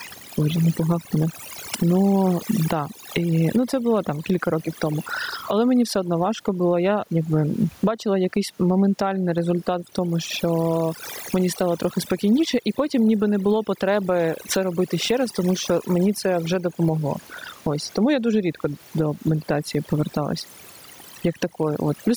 Боже, напугав мене. Ну, да. І, Ну, це було там кілька років тому. Але мені все одно важко було. Я якби бачила якийсь моментальний результат в тому, що мені стало трохи спокійніше, і потім ніби не було потреби це робити ще раз, тому що мені це вже допомогло. Ось тому я дуже рідко до медитації поверталась. Як такої, от плюс